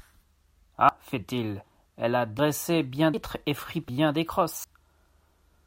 Ah! feit-il, elle ha desgressé bien des mitres et frippé bien des crosses.